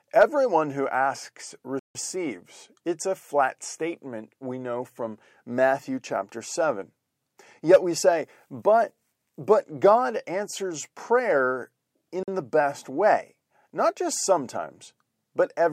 Everyone who asks receives. It's a flat statement we know from Matthew chapter 7. Yet we say, but, but God answers prayer in the best way, not just sometimes, but